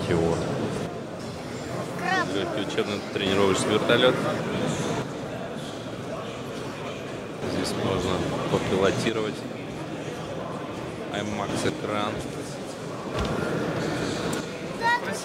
Метеор. Легкий учебно-тренировочный вертолет здесь можно попилотировать. IMAX экран. Спроси,